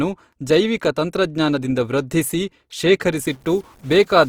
ಜೈವಿಕ ತಂತ್ರಜ್ಞಾನದಿಂದ ವೃದ್ಧಿಸಿ, ಶೇಖರಿಸಿಟ್ಟು, ಬೇಕಾದಾಗ